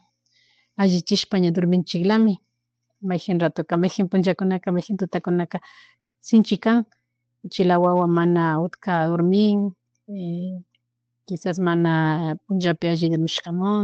allichishppa ña durminchiklami mayjin ratukuna, maijin pullakunaka mayjin tutakunaka shinchi kan uchila wawa mana utka durmin kishas mana punllapi mana alli durmushkamunta